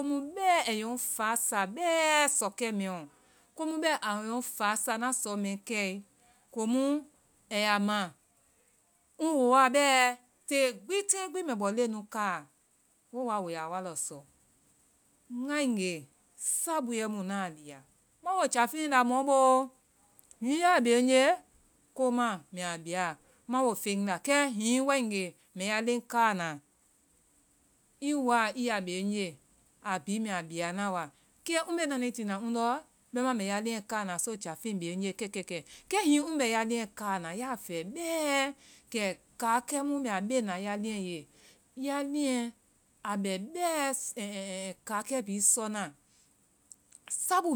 mu bɛ aa yɛ ŋ fasa sɔkɛ mɛ ɔ. Ko mu bɛ a ŋ fa sa, na sɔ mɛ kɛe, komu a ya ma, ŋ wa bɛ komu te gbi, tée gbi mbɛ bɔ leŋmɛsɛ nu kaa. Wo wa we aa wa lɔsɔ. Ngae nge, sabuɛ mu na lia. Ma wo jaafeŋ la mɔ boo. Hiŋi ya be ŋje, ko ma, mbɛ a bia. Ma wo feŋ la. Kɛ hiŋi wae nge mɛ ya leŋ kaa na, ii wa ii ya be ŋje. Aa bi, mɛ aa bia na wa. Kɛ me nana ii tiina ndɔ mɛ ya leŋ kaana so jaafeŋ be ŋje, kɛ, kɛ. Kɛ hiŋi ŋ bɛ ya leŋ kaana, ya fɛ bɛɛ kɛ kaakɛ mu mɛ a be na ya leŋ ye, ya leŋ a bɛ bɛ kaakɛ bi sɔna. Sabu